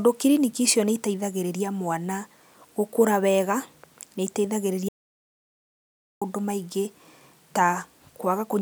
kiriniki icio nĩ iteithagĩrĩria mwana gũkũra wega, nĩ iteithagĩrĩria maũndũ maingĩ ta kwaga